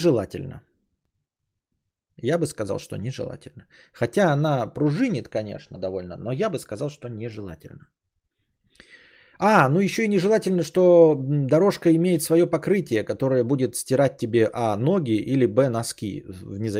Нежелательно. Я бы сказал, что нежелательно. Хотя она пружинит, конечно, довольно, но я бы сказал, что нежелательно. А, ну еще и нежелательно, что дорожка имеет свое покрытие, которое будет стирать тебе А ноги или Б носки, в